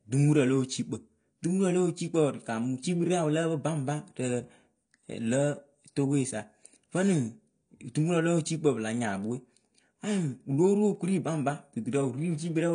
dumurǝ le wɨciikpǝ. dumurǝ le wɨciikpǝ wɔɔ wɨ kaamɨ wɨciikpǝ rɛŋ ya wɨ lǝ pɨ baŋba rɨ lǝ̌ Togoesa vǝnɨŋ dumurǝ le wɨciikpǝ pɨla nyakpɨ we; anyɩŋ wɨ lóo ru okurui baŋba duturǝ wɨ ri wɨciikpɨ rɛŋ